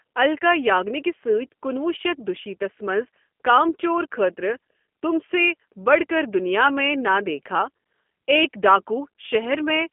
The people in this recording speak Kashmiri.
الکا یاگنیکہِ سٕتۍ کُنوُہ شیتھ دُشیتھس منز کام چور خٲطرٕ ' تُم سے بڈ كر دُنِیا میں نا دیكھا ' ایک ڈاكوٗ شہر میں